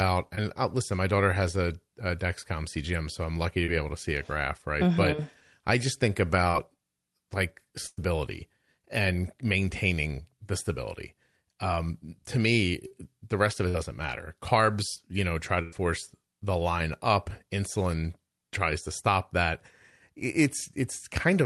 about, and uh, listen, my daughter has a, a, Dexcom CGM, so I'm lucky to be able to see a graph, right? Mm-hmm. But I just think about like stability and maintaining the stability. Um, to me, the rest of it doesn't matter. Carbs, you know, try to force the line up. Insulin tries to stop that. It's it's kind